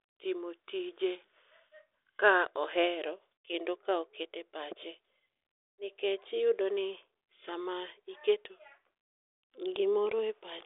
timo tije ka ohero kendo ka okete pache, nikech iyudo ni sama iketo gimoro e pachi